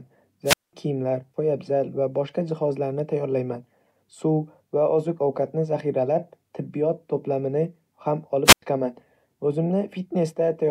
kiyimlar, poyabzal va boshqa jihozlarni tayyorlayman. Suv va oziq-ovqatni zaxiralab, tibbiyot to'plamini ham olib chiqaman. O'zimni fitnesda